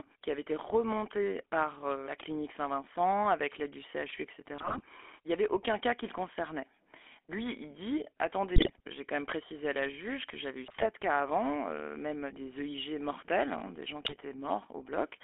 qui avait été remontée par euh, la clinique Saint-Vincent avec l'aide du CHU, etc., il n'y avait aucun cas qui le concernait. Lui, il dit attendez, j'ai quand même précisé à la juge que j'avais eu sept cas avant, euh, même des EIG mortels, hein, des gens qui étaient morts au bloc,